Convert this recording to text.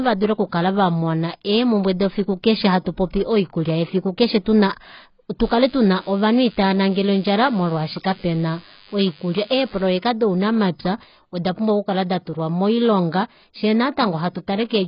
vadule okukala vamona eemumbwe defiku keshe hatu popi oikulya yefiku keshe tuna tukale tuna ovanhu itaanangele odjala molwaashi kapena oikulya eeprojeka dounamapya odapumbwa okukala datulwa moilonga fyee natango hatu tale keendjo